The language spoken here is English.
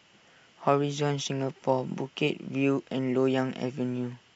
Horizon Singapore Bukit View and Loyang Avenue